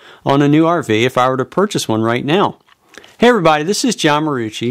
on a new RV if I were to purchase one right now. Hey, everybody, this is John Marucci.